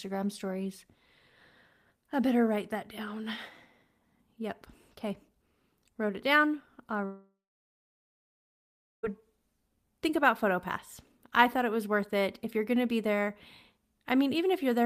Instagram stories. I better write that down. Yep. Okay. Wrote it down. I'll think about PhotoPass. I thought it was worth it. If you're going to be there, I mean, even if you're there